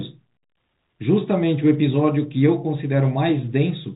justamente o episódio que eu considero mais denso,